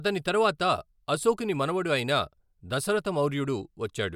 అతని తర్వాత అశోకుని మనవడు అయిన దశరథ మౌర్యుడు వచ్చాడు.